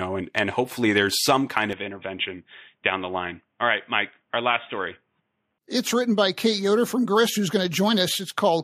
And, and hopefully there's some kind of intervention down the line. All right, Mike, our last story. It's written by Kate Yoder from Grist, who's going to join us. It's called